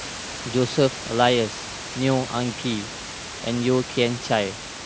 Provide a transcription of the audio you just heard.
Joseph Elias Neo Anngee and Yeo Kian Chai